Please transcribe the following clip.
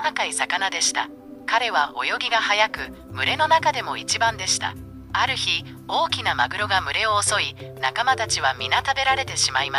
赤い魚でした彼は泳ぎが速く群れの中でも一番でしたある日大きなマグロが群れを襲い仲間たちは皆食べられてしまいま